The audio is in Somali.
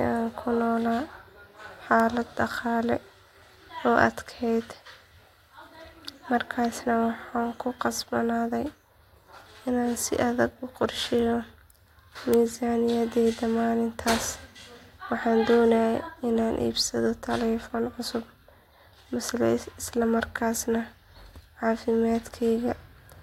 aan ku noolaa xaalad dhaqaale oo adkayd markaasna waxaan ku khasbanaaday inaan si adag u qorsheeyo miisaaniyaddayda maalintaas waxaan doonayay inaan iibsado telefoon cusub balse isla markaasna caafimaadkayga